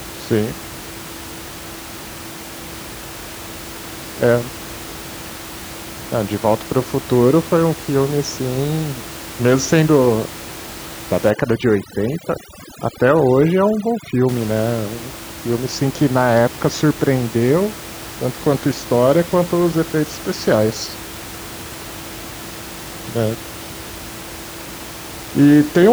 sim, é, é, De Volta para o Futuro foi um filme assim, mesmo sendo da década de 80 até hoje é um bom filme, né? Um filme sim que na época surpreendeu, tanto quanto história quanto os efeitos especiais, né? E tem